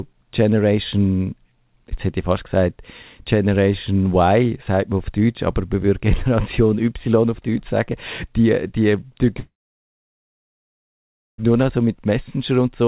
Generation, jetzt hätte ich fast gesagt, Generation Y, sagt man auf Deutsch, aber man würde Generation Y auf Deutsch sagen. Die, die, nur noch so mit Messenger und so,